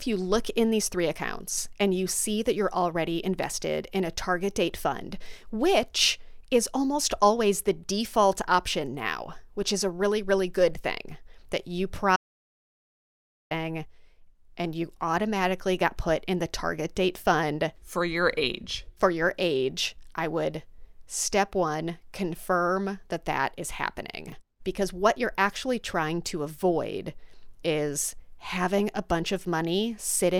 if you look in these three accounts and you see that you're already invested in a target date fund, which is almost always the default option now, which is a really, really good thing that you probably anything and you automatically got put in the target date fund for your age. For your age, I would step one confirm that that is happening because what you're actually trying to avoid is having a bunch of money sitting